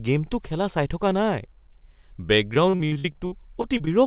গে'মটো খেলা চাই থকা নাই। বেকগ্ৰাউণ্ড মিউজিকটো অতি